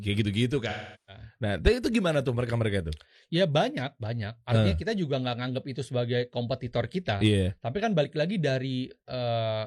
kayak gitu-gitu Yeah. Nah, itu gimana tuh mereka-mereka itu? Ya banyak, banyak. Artinya uh. kita juga nggak nganggap itu sebagai kompetitor kita. Yeah. Tapi kan balik lagi dari uh,